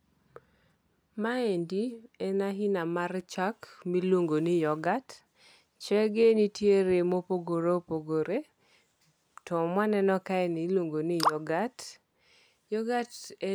Maendi en aina mar chak miluongo ni yogat. Chege nitiere mopogore opogore. To mwaneno kaendi ni iluongo ni yogat. Yogat